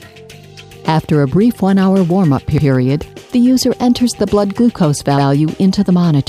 After a brief one hour warm up period, the user enters the blood glucose value into the monitor